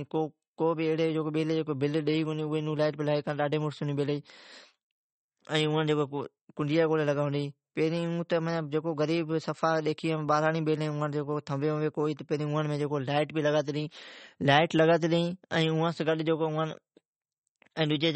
کو ایڑی بیلی ھی اکو لائیٹ ھلاوی پلی ڈاڈھی مرس ھی۔ اون کنڈیا کولی لگائون ڈیئی ڈاڈھی مڑس ھی۔ جکو بھراڑیم غریب بیلی ھی اوان تھمبی لگاتی ڈیئی، ائین لائیٹ بھی لگاتی ڈیئین۔